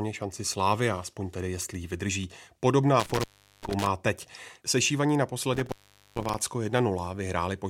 šanci slávy, aspoň tedy jestli ji vydrží. Podobná má teď. Sešívaní naposledy Slovácko 1-0, vyhráli po